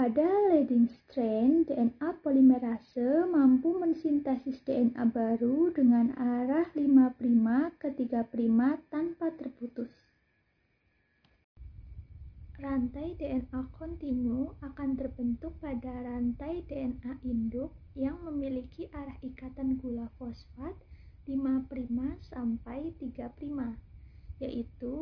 Pada leading strand, DNA polimerase mampu mensintesis DNA baru dengan arah 5' ke 3' tanpa terputus. Rantai DNA kontinu akan terbentuk pada rantai DNA induk yang memiliki arah ikatan gula fosfat 5' sampai 3', yaitu